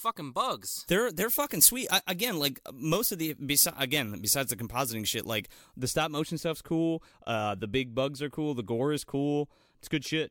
fucking bugs. They're they're fucking sweet. I, again, like most of the besi- again besides the compositing shit, like the stop motion stuff's cool. Uh, the big bugs are cool. The gore is cool. It's good shit.